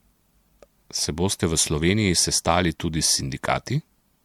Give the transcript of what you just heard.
Se boste v Sloveniji sestali tudi s sindikati?